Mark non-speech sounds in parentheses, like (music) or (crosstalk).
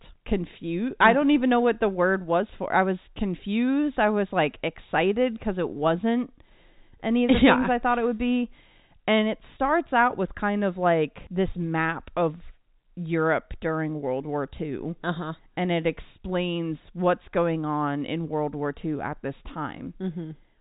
confused. I mm. don't even know what the word was for. I was confused. I was like excited because it wasn't any of the (laughs) yeah. things I thought it would be. And it starts out with kind of like this map of Europe during World War II. Uh-huh. And it explains what's going on in World War II at this time. Mm-hmm.